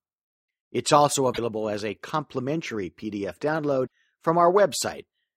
It's also available as a complimentary PDF download from our website,